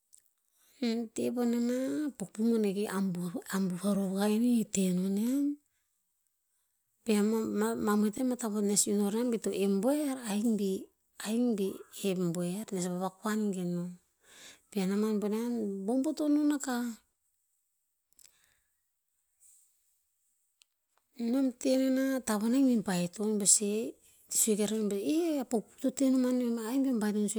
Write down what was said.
Ean te va noma, pukpuk mene ki amboro, amboro vai ni te no nen, pia ma- ma ma moeh tem a tavon to nes iu no re nen bi to im buer, aimbi- aimbi ep buer, nes vavakon gen non. Pia naman boneh, a boboto nom akah. Nom tenena tavon ah em bi baiton ba si, sue ver on ve, "ee a pukpuk to te non maneom ahik beom baiton sue